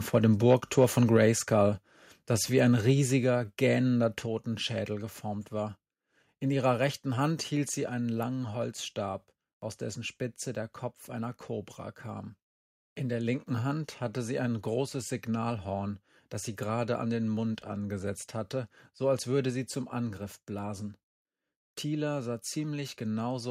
vor dem Burgtor von Grayskull, das wie ein riesiger, gähnender Totenschädel geformt war. In ihrer rechten Hand hielt sie einen langen Holzstab, aus dessen Spitze der Kopf einer Kobra kam. In der linken Hand hatte sie ein großes Signalhorn, das sie gerade an den Mund angesetzt hatte, so als würde sie zum Angriff blasen. Tila sah ziemlich genauso